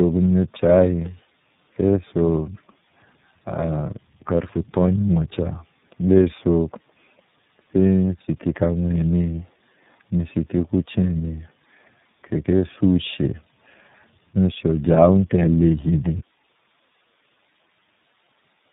shok no cai ce suk a koofi tuyin a caa na suk sm sitka anweh me risitiku aceme keke su suhe ni ushi jewi inte alea ihedee